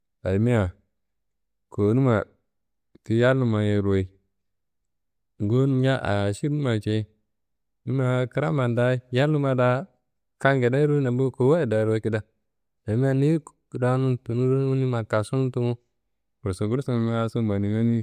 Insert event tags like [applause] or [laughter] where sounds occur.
ayimea kowunumma ti yallumaye royi, ngowon [hesitation] aširnummaye cayi. Kuna na krama da yallumma da kam ngedeyi royina bo kowuwayi da royi kida ayimea niyi [noise] rawunum tunum ronum kasun tumu gursu gursum la so manimi manimi